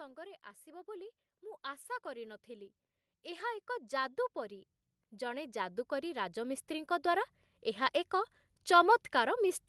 ସଙ୍ଗରେ ଆସିବ ବୋଲି ମୁଁ ଆଶା କରି ନ ଥିଲି, ଏହା ଏକ ଯାଦୁ ପରି! ଜଣେ ଯାଦୁକରୀ ରାଜମିସ୍ତ୍ରୀଙ୍କ ଦ୍ୱାରା ଏହା ଏକ ଚମତ୍କାର